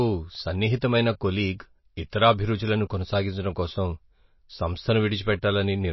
సన్నిహితమైన colleague ఇతర అభిరుచులను కొనసాగించడం కోసం సంస్థను విడిచిపెట్టాలని